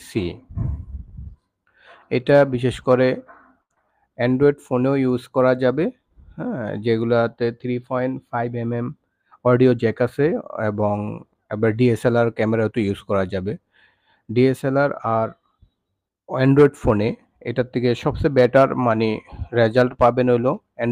C এটা বিশেষ করে অ্যান্ড্রয়েড ফোনেও ইউজ করা যাবে হ্যাঁ যেগুলোতে three point five M M audio jack আছে এবং এবার ডিএসএলআর ক্যামেরাতেও তো ইউজ করা যাবে ডিএসএলআর আর অ্যান্ড্রয়েড ফোনে এটার থেকে সবচেয়ে বেটার মানে রেজাল্ট পাবেন হলো